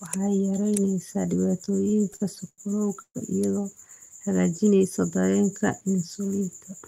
Waxay yaraynaysaa dhibaatooyinka sonkorowga iyadoo hagaajinaysa dareenka insulinta.